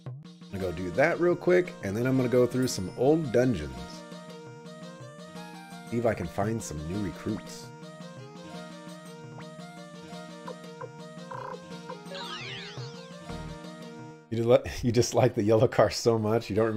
gonna go do that real quick, and then I'm gonna go through some old dungeons. See if I can find some new recruits. You, dislike the yellow car so much, you don't